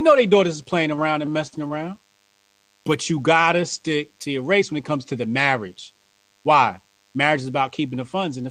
know their daughters is playing around and messing around. But you gotta stick to your race when it comes to the marriage. Why? Marriage is about keeping the funds in the